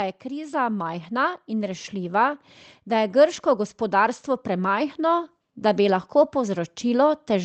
je kriza majhna in rešljiva, da je grško gospodarstvo premajhno, da bi lahko povzročilo